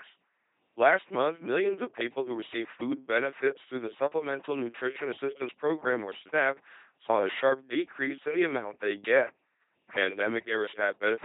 Last month, millions of people who receive food benefits through the Supplemental Nutrition Assistance Program, or SNAP, saw a sharp decrease in the amount they get. Pandemic era SNAP benefit